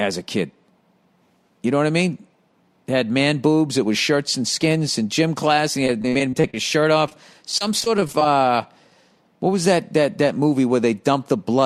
as a kid. You know what I mean? Had man boobs. It was shirts and skins and gym class, and had, they made him take his shirt off. Some sort of uh, what was that that that movie where they dumped the blood